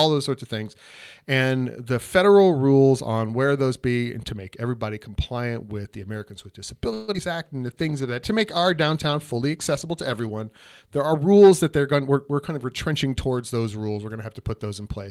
those sorts of things. And the federal rules on where those be and to make everybody compliant with the Americans with Disabilities Act and the things of that, to make our downtown fully accessible to everyone. There are rules that they're going, we're, we're kind of retrenching towards those rules. We're going to have to put those in place.